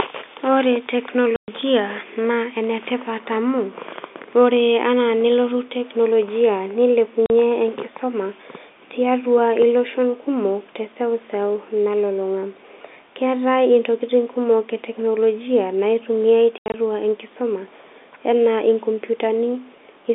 Ore teknolojia naa enetipat amu ore enaa nelotu teknolojia nilepunyie enkisuma tiatua iloshon kumok teseuseu nalulunga. Keetae ntokitin kumok eteknolojia naitumiay tiatua enkisuma enaa inkomputani,